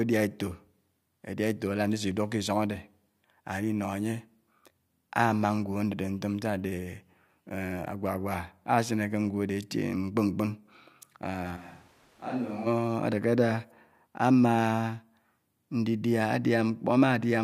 ádiá étò, ádiá éto ádá ánsisi duk ke’ isòng ádè ádi nó ányé, ámá ngwub andèdè ntò mmi sà dé àwàwá ásinè kè mgwub ádé éti, mkpòn mkpòn añuñ ò ádákádá ámá ndidiá, ádiá mkpò, ámá dià